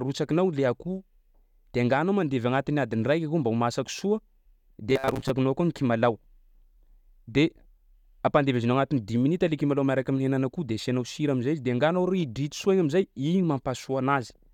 arotsakinao le akoho de enganao mandevy agnatin'ny adiny raiky ho mba ho masaky soa de arotsakinao koa ny kimalaho de ampandevezinao agnatin'ny dix minutes le kimalaho miaraky amin'ny henan'akoho de asianao sira am'zay izy de enganao ridritry soa igny am'zay igny mampasoa anazy,